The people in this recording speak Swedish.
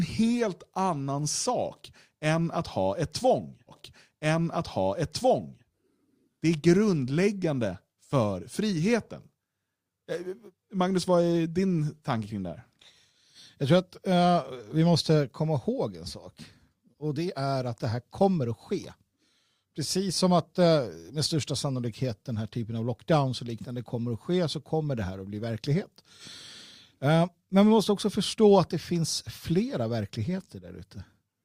helt annan sak än att ha ett tvång. Det är grundläggande för friheten. Eh, Magnus, vad är din tanke kring det här? Jag tror att uh, vi måste komma ihåg en sak. Och det är att det här kommer att ske. Precis som att uh, med största sannolikhet den här typen av lockdowns och liknande kommer att ske så kommer det här att bli verklighet. Uh, men vi måste också förstå att det finns flera verkligheter där ute.